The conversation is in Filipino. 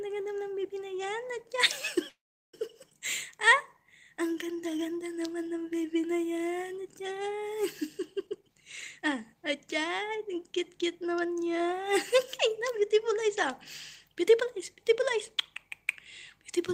Ganda-ganda ng bibi na yan. At diyan. ah? Ang ganda-ganda naman ng bibi na yan. At diyan. ah. At diyan. Ang cute-cute naman niya. Ay na, beautiful eyes ah. Beautiful eyes. Beautiful eyes. Beautiful